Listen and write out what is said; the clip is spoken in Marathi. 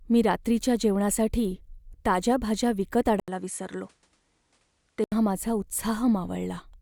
मी रात्रीच्या जेवणासाठी ताज्या भाज्या विकत आणायला विसरलो तेव्हा माझा उत्साह मावळला.